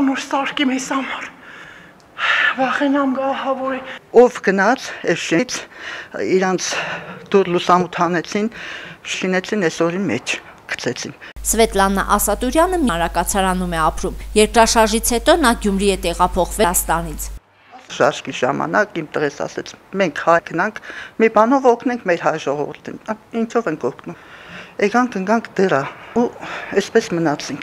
ու սարկի մեզ համար։ Վախենամ գահավորի։ Ով գնաց այս շենքից, իրանց դուր լուսամութանեցին, շինեցին այսօրի մեջ գցեցին։ Սվետլանա Ասատուրյանը հանրակացարանում է ապրում։ Երկրաշարժից հետո նա Գյումրի է տեղափոխվել Վրաստանից։ Շաշկի ժամանակ իմ տղես ասեց. մենք հայեր ենք գնանք, մի բանով օգնենք մեր հայ ժողովրդին։ Ինչով ենք օգնում։ Եկանք ընկանք դրա ու այսպես մնացինք։